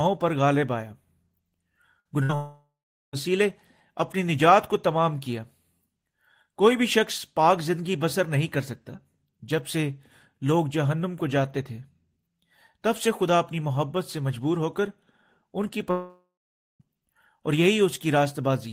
پر غالب آیا گناہوں وسیلے اپنی نجات کو تمام کیا کوئی بھی شخص پاک زندگی بسر نہیں کر سکتا جب سے لوگ جہنم کو جاتے تھے تب سے خدا اپنی محبت سے مجبور ہو کر ان کی اور یہی اس کی راست بازی